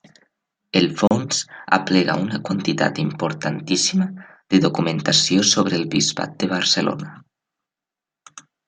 El fons aplega una quantitat importantíssima de documentació sobre el bisbat de Barcelona.